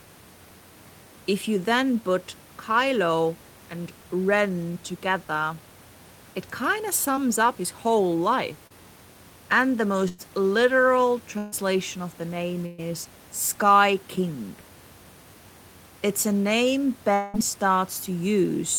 If you then put Kylo and Ren together, it kind of sums up his whole life. And the most literal translation of the name is Sky King. It's a name Ben starts to use